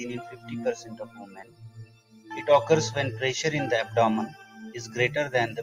in 50% of women. It occurs when pressure in the abdomen is greater than the